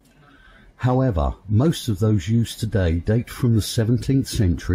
However, most of those used today date from the seventeenth century